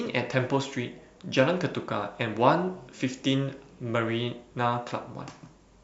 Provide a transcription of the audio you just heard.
Inn At Temple Street Jalan Ketuka and one'L fifteen Marina Club one